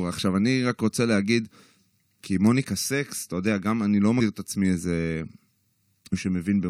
עכשיו, אני רק רוצה להגיד, כי מוניקה סקס, אתה יודע, גם אני לא מגדיר את עצמי איזה מישהו שמבין